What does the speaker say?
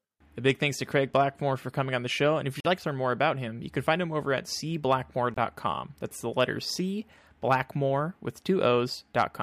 A big thanks to Craig Blackmoore for coming on the show, and if you'd like to learn more about him, you can find him over at cblackmoore.com. That's the letter C, Blackmoore with two O's, dot